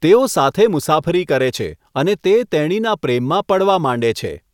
તેઓ સાથે મુસાફરી કરે છે અને તે તેણીના પ્રેમમાં પડવા માંડે છે.